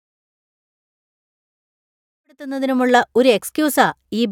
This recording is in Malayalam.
സൃഷ്ടിക്കുന്നതിനും, പൊതുജനങ്ങളെ ശല്യപ്പെടുത്തുന്നതിനുമുള്ള ഒരു എസ്ക്യൂസാ ഈ